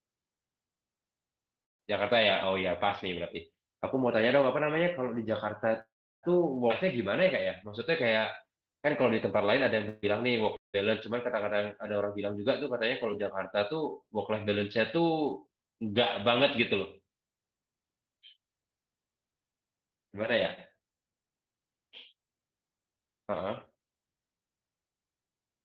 Jakarta ya. Oh ya, pas nih berarti. Aku mau tanya dong apa namanya kalau di Jakarta tuh work life-nya gimana ya Kak ya? Maksudnya kayak kan kalau di tempat lain ada yang bilang nih work balance, cuman kadang-kadang ada orang bilang juga tuh katanya kalau Jakarta tuh work life balance-nya tuh nggak banget gitu loh. Gimana ya? Heeh,